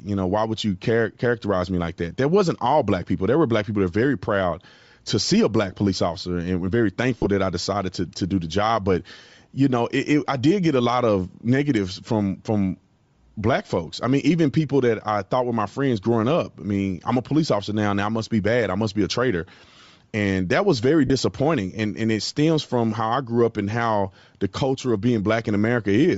You know, why would you char- characterize me like that? There wasn't all black people. There were black people that are very proud to see a black police officer, and we're very thankful that I decided to to do the job. But you know, it, it, I did get a lot of negatives from from black folks. I mean, even people that I thought were my friends growing up. I mean, I'm a police officer now. Now I must be bad. I must be a traitor and that was very disappointing and and it stems from how I grew up and how the culture of being black in America is